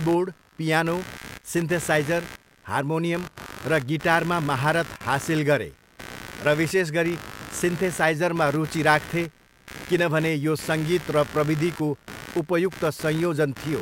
Keyboard, piano, synthesiser, harmonium र गिटारमा महारत हासिल गरे, र विशेष गरी सिन्थेसाइज़रमा रुचि राख्थे किनभने यो 'सङ्गीत र प्रविधिको उपयुक्त संयोजन' थियो।